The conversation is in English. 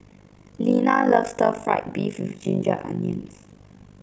Lina loves stir fry beef with Ginger Onions